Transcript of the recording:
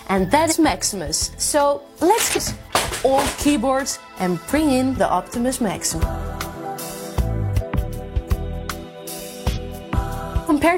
and that Maximus. So let's those old keyboards and bring in the Optimus Maximus. Compared